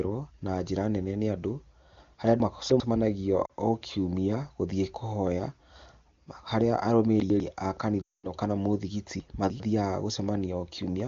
na njĩra nene nĩ andũ .Harĩa andũ macemanagia o kiumia gũthiĩ kũhoya harĩa arũmĩrĩri a kanitha kana mũthigiti Mathiaga gũcemania o kiumia